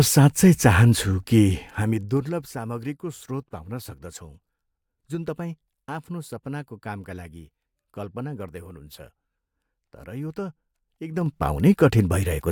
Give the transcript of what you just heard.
साँच्चै चाहान्छु कि हामी दुर्लभ सामग्रीको स्रोत पाउन सक्दछौँ जुन तपाईँ आफ्नो सपनाको कामका लागि कल्पना गर्दै हुनुहुन्छ, तर यो त एकदम पाउनै कठिन भइरहेको